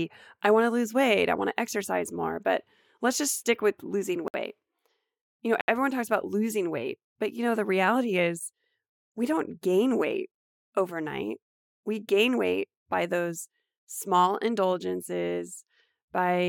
I want to lose weight, I want to exercise more, but let's just stick with losing weight. You know, everyone talks about losing weight, but you know, the reality is we don't gain weight overnight. We gain weight by those small indulgences, by